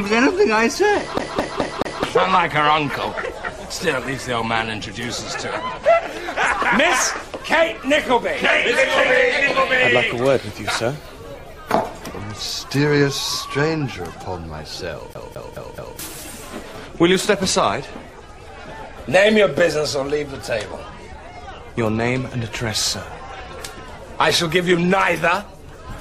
anything I say. Unlike her uncle. Still, at least the old man introduces to her. Miss Kate Nickleby. Kate Nickleby. I'd like a word with you, sir. A mysterious stranger upon myself. Will you step aside? Name your business or leave the table. Your name and address, sir. I shall give you neither.